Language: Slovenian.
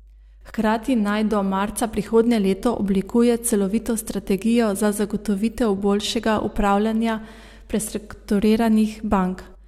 Hkrati naj do marca prihodnje leto oblikuje celovito strategijo za zagotovitev boljšega upravljanja prestrukturiranih bank.